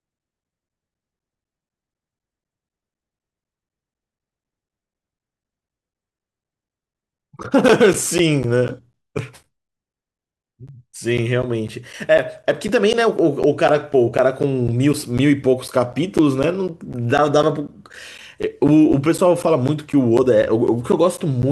Sim, né? Sim, realmente. É, é porque também, né, o, o cara, pô, o cara com mil, mil e poucos capítulos, né, não dava, dava É, O, o pessoal fala muito que o Oda é. O, o que eu gosto muito,